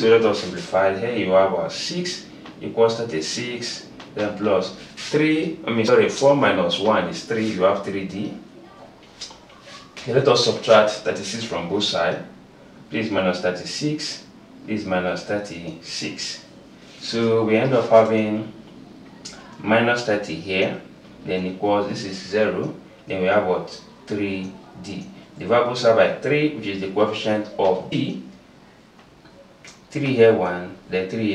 so let us simplify. Here you have our 6 equals 36, then plus 3, I mean, sorry, 4 minus 1 is 3, you have 3D. Okay, let us subtract 36 from both sides. This 36, this 36. So we end up having minus 30 here, then equals, this is 0, then we have what? 3D both out by 3, which is the coefficient of D. 3 here 1, then 3